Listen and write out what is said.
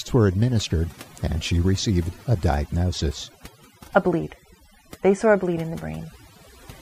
were administered, and she received a diagnosis. A bleed. They saw a bleed in the brain.